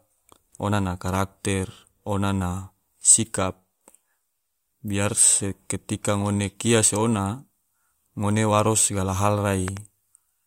ona na karakter, ona na sikap, biar seketika ngone kia se ona ngone waro sagala hal rai,